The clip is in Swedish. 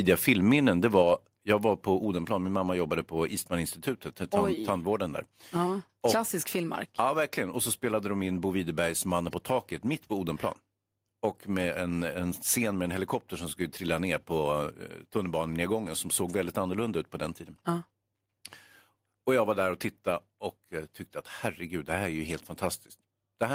tidiga filmminnen, det var jag var på Odenplan, min mamma jobbade på Eastmaninstitutet, institutet eh, tandvården där. Ja, och, klassisk filmmark. Ja, verkligen. Och så spelade de in Bo Widerbergs Mannen på taket mitt på Odenplan. Och med en, en scen med en helikopter som skulle trilla ner på eh, tunnelbanenedgången som såg väldigt annorlunda ut på den tiden. Ja. Och jag var där och tittade och tyckte att herregud, det här är ju helt fantastiskt det här